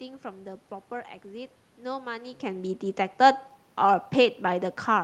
from the proper exit no money can be deducted or paid by the car